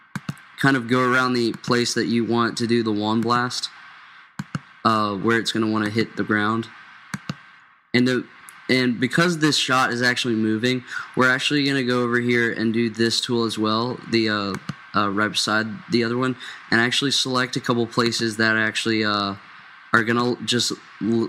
kind of go around the place that you want to do the wand blast uh, where it's going to want to hit the ground. And the and because this shot is actually moving, we're actually going to go over here and do this tool as well, the uh, uh, right beside the other one, and actually select a couple places that actually uh, are going to just